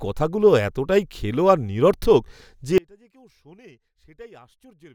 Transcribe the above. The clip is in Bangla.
কথাগুলো এতটাই খেলো আর নিরর্থক যে